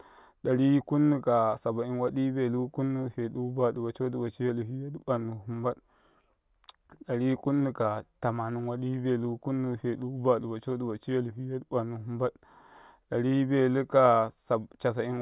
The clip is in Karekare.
ɗ u, Dicca beluka sabain. wa ɗ i belu. kannu, fedu, b ɗ u, bacodi. baci ნelu, fi fe ɗ u, ნannu mba ɗ, Dicca belu ka tamanin wa ɗ i belu, kunnu, fe ɗ u, ba ɗ u, baco ɗ i. baci belu ka casin.